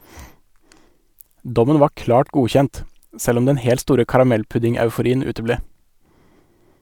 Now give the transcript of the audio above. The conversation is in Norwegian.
Dommen var klart godkjent, selv om den helt store karamellpudding-euforien uteble.